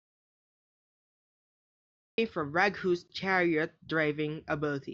from Raghu's chariot-driving abilities.